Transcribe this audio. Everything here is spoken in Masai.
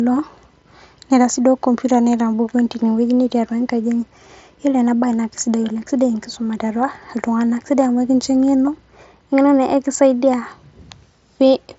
ilo, neata sii duo computer Teinewueji netii atua enkaji enye, ore ena bae naa sidai oleng'. Sidai enkisuma Iltung'ana, sidai amu kincho eng'eno , eng'eno naa ekisaidia, pee